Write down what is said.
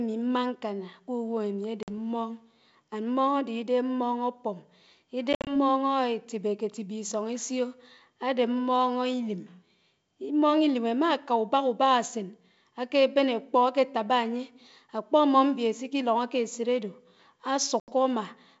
ámi mmá ñkáná k'úsén ámi ádé mmóñ and mmóñ ádé ìdéhé mmón̄ áfúmb, ìdéhé mmóñ étíbékétíbé ìsóñ ésìó, ádé mmón̄ ìlim. Mmóñ ílím àmá áká úbákúbákásén áké bén ákpó áké tábá ányé, ákpónó mbié sikilónó ké ésit ádó ásúkú ámá,